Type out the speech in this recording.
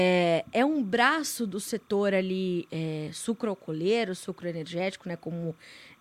é, é um braço do setor ali é, sucro sucroenergético, né, como